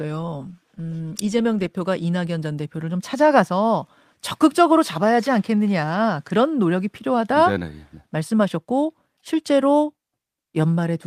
그러셨어요. 음, 이재명 대표가 이낙연 전 대표를 좀 찾아가서 적극적으로 잡아야지 않겠느냐 그런 노력이 필요하다 네네, 네네. 네. 말씀하셨고 실제로 연말에 두